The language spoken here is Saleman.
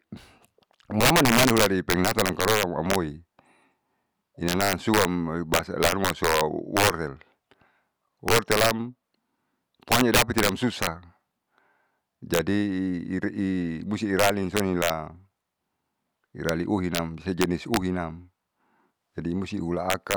mulaman iumani penglihatan am karoro amoi inansuan bahasa laharimaso wortel. Wortelam pokonya idapati idapati susah jadi ira imusti iraling sonila iraliuhinam sejenis uhinam jadi musti ula